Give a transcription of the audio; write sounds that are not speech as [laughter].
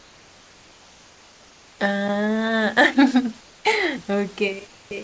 Ah, [laughs] okay, okay.